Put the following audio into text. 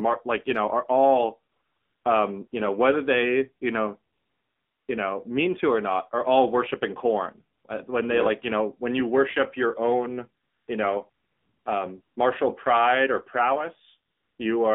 mark, like you know are all um you know whether they you know you know mean to or not are all worshiping Khorne when they yeah. like you know when you worship your own you know um, martial pride or prowess, you